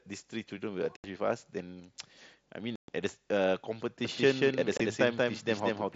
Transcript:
these three children were attached with us then I mean at this uh competition at the same time teach them how to